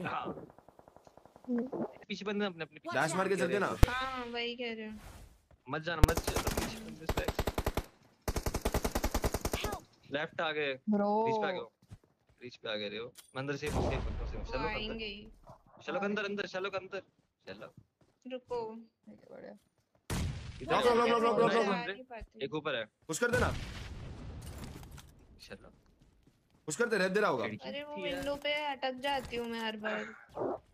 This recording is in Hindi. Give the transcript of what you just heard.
है हाँ. हम्म। पीछे बंदे अपने अपने डैश मार के चलते ना हां वही कह रहे हो मत जाना मत लेफ्ट आ गए रीच पे आ गए रीच हो अंदर से से चलो अंदर चलो अंदर अंदर चलो अंदर चलो रुको lock lock lock lock lock एक ऊपर है पुश कर देना चलो पुश करते रह दे रहा होगा अरे वो विंडो पे अटक जाती हूं मैं हर बार